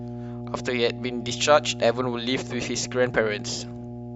after he had been discharged Evan will live with his grandparents